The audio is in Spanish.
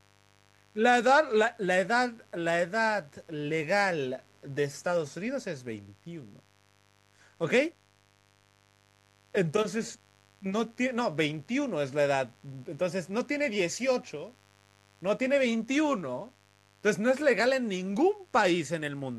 La edad, la, la edad, la edad legal de Estados Unidos es 21, ¿ok? Entonces, no tiene, no, 21 es la edad. Entonces, no tiene 18, no tiene 21, Entonces, no es legal en ningún país en el